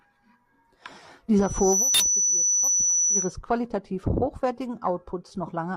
Dieser Vorwurf haftete ihr trotz ihres qualitativ hochwertigen Outputs noch lange